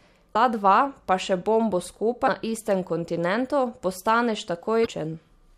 ta dva pa še bombo skupaj na istem kontinentu, postaneš takoj živčen.